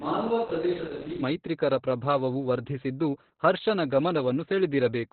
ಮಾಲ್ವಾ ಪ್ರದೇಶದಲ್ಲಿ ಮೈತ್ರಿಕರ ಪ್ರಭಾವವು ವರ್ಧಿಸಿದ್ದು ಹರ್ಷನ ಗಮನವನ್ನು ಸೆಳೆದಿರಬೇಕು.